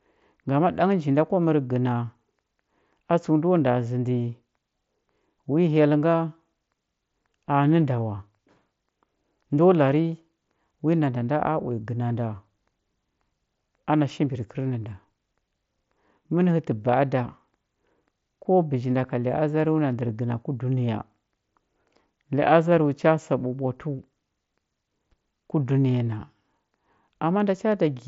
Ngama ɗang nji nda kwa mər gəna a tsəu ndo nda zəndi wi hyell nga nə nda a wa ndo lari wi nanda nda a uya gəna nda ana shembir kərnənda mən hətə ba ada ku bəji nda ka li azaru na ndər gəna ku dunəya li azaru cha sa ɓwaɓwatəu ku dunəya na ama nda cha da gi